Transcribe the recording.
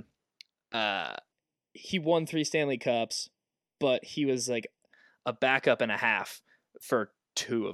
uh, he won three Stanley Cups, but he was like a backup and a half for two of